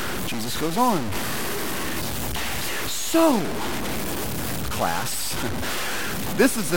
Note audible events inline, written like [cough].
Jesus goes on. So, class, [laughs] this is the